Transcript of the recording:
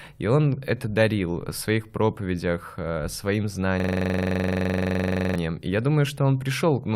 и он это дарил в своих проповедях, э, своим знанием, И я думаю, что он пришел, ну,